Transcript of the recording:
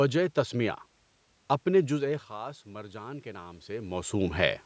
وجہ تسمیہ: اپنے جزءِ خاص مرجان کے نام سے موسوم ہے۔